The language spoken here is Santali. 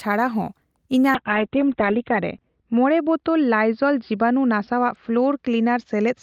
ᱪᱷᱟᱰᱟ ᱦᱚ ᱤᱧᱟᱜ ᱟᱭᱴᱮᱢ ᱛᱟᱹᱞᱤᱠᱟ ᱨᱮ ᱢᱚᱲᱮ ᱵᱚᱛᱚᱞ ᱠᱩ ᱞᱤᱡᱳᱞ ᱡᱤᱵᱟᱱᱩ ᱱᱟᱥᱟᱣᱟᱜ ᱯᱷᱞᱳᱨ ᱠᱞᱤᱱᱟᱨ ᱥᱮᱞᱮᱫ